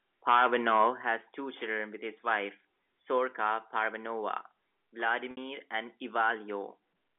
Parvanov has two children with his wife, Zorka Parvanova: Vladimir and Ivaylo.